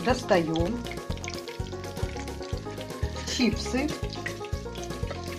Достаем чипсы.